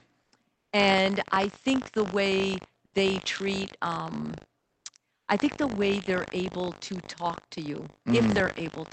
and I think the way they treat um, I think the way they're able to talk to you, mm. if they're able